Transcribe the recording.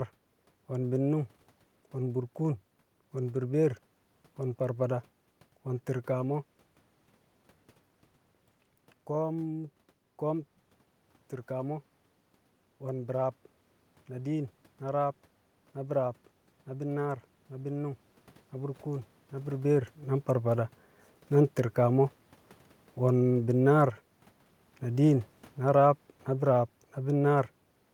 wo̱n bi̱nnu̱ng, wo̱n burkuun, wo̱n burbeer wo̱n farfada, wo̱n ti̱rkamo̱, ko̱o̱m- ko̱o̱m ti̱rkamo̱, wo̱n bi̱raab na diin, na rab, na bi̱raab, na bi̱nnaar, na bi̱nnu̱ng, na burkuun, na burbeer, na farfada, na ti̱rkamo̱, wo̱n bi̱nnaar, na diin, na rab, na bi̱raab, na bi̱nnaar,